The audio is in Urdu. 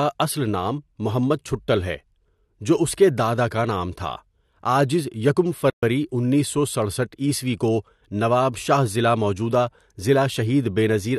اصل نام محمد ڇھٹل ہے جو اس کے دادا کا نام تھا عاجز یکم فروری اُنیسو سڑساٹھ ء کو نواب شاہ ضلع موجودہ ضلع شہید بینظیر